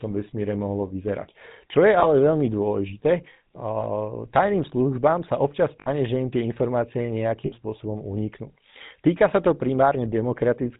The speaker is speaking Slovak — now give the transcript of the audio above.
tom vesmíre mohlo vyzerať. Čo je ale veľmi dôležité, tajným službám sa občas stane, že im tie informácie nejakým spôsobom uniknú. Týka sa to primárne demokratických